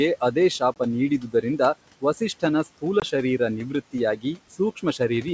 ಅದೇ ಶಾಪ ನೀಡಿದುದರಿಂದ ವಸಿಷ್ಠನ ಸ್ಥೂಲಶರೀರ ನಿವೃತ್ತಿಯಾಗಿ ಸೂಕ್ಷ್ಮ ಶರೀರಿಯಾದ.